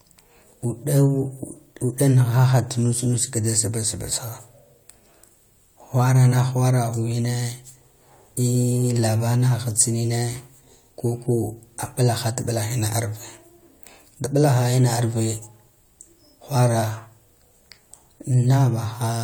uɗaw uɗa nahaha ta nusnus ka da sbasba tsha hwaranah hwarahuwine iyi lava naha tsnine koko a ɓlahad ɓlahine arve da ɓlahahine arve hwara nah bahha